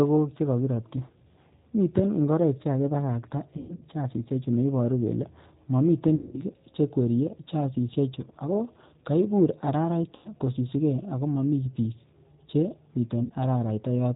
rokook che kokirotyi miten ing'oroik chekakibakta en chazishe chuto neiboru kele momiten chekwerie chazishe chu ago koiburararait kosisigen momi biik che miten araraita